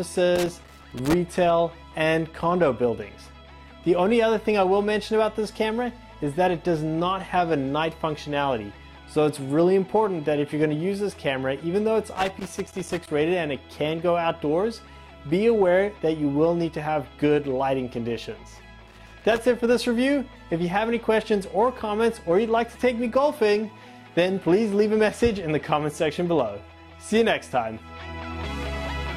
offices, retail, and condo buildings. The only other thing I will mention about this camera is that it does not have a night functionality. So it's really important that if you're gonna use this camera, even though it's IP66 rated and it can go outdoors, be aware that you will need to have good lighting conditions. That's it for this review. If you have any questions or comments or you'd like to take me golfing, then please leave a message in the comments section below. See you next time.